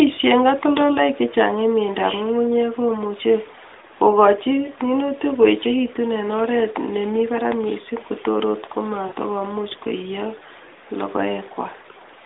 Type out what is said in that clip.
kipoishen katoldoilaik chechang eng mieindoab ngungunyek komuchei kokochi minutik koechekitu en oret nemi barak mising kotoret komatokoiyo logoekwai.